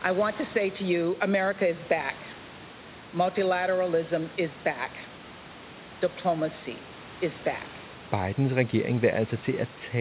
I want to say to you, America is back. Multilateralism is back. Diplomacy is back. Bidens regering vil altså til at